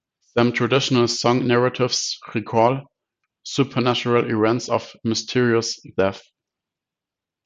Some traditional song narratives recall supernatural events or mysterious deaths.